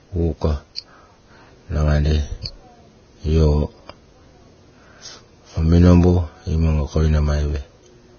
uka nangandi. Yo minobo imanga koina maive,